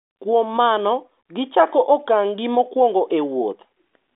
kuom mano, gichako okang’gi mokwongo e wuoth.